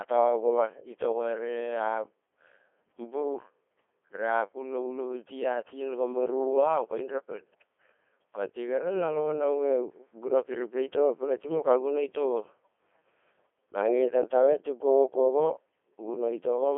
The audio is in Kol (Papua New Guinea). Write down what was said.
ato goma itogo ere buere a pulo ulobu ti a karing koing mo rubuon ko te gerel nelalomo kirimpe, lo ko ka guno itogo mange tente ting kugo kugo itogo